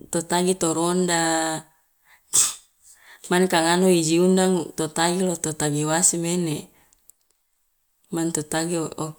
to tagi to ronda man kangano i ji undang to tagi lo to tagi wasi mene man to tagi o o